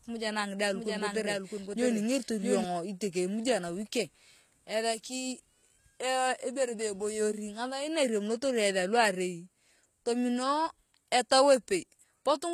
akimuj ana ngide alukon kotere nyini ingeritor yong itokeng imuj anawi keng ethaki ee ibere be eboyor ngathain na iriamunotor eeth aluarei tomino etau epei potu